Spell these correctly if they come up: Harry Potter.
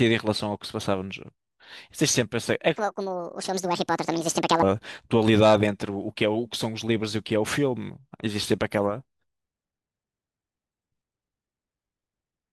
em relação ao que se passava no jogo. Existe sempre essa, é como, como os filmes do Harry Potter também existe sempre aquela dualidade entre o que é o o que são os livros e o que é o filme. Existe sempre aquela